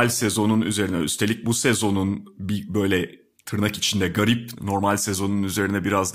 sezonun üzerine üstelik bu sezonun bir böyle tırnak içinde garip normal sezonun üzerine biraz